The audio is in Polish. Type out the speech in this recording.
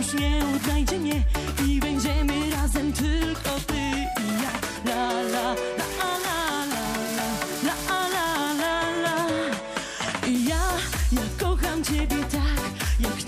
już nie odnajdzie mnie I będziemy razem tylko ty i ja La la la la la la la la la la I ja, ja kocham ciebie tak Jak